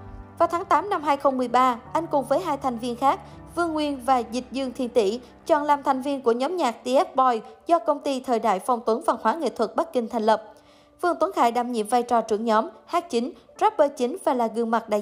Vào tháng 8 năm 2013, anh cùng với hai thành viên khác, Vương Nguyên và Dịch Dương Thiên Tỷ, chọn làm thành viên của nhóm nhạc TF Boy do công ty Thời đại Phong Tuấn Văn hóa Nghệ thuật Bắc Kinh thành lập. Vương Tuấn Khải đảm nhiệm vai trò trưởng nhóm, hát chính, rapper chính và là gương mặt đại